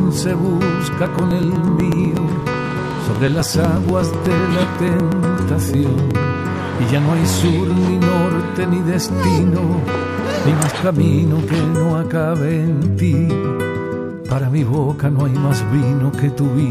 se busca con el mío sobre las aguas de la tentación. Y ya no hay sur, ni norte, ni destino, ni más camino que no acabe en ti. Para mi boca no hay más vino que tu